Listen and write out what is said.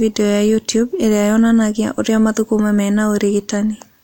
video ya YouTube ĩrĩa yonanagia ũrĩa mathugumo mena ũrigitan